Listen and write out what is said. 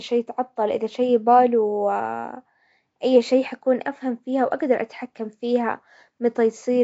شي يتعطل، اذا شي باله اي شي، حكون فيها واقدر اتحكم فيها متى يصير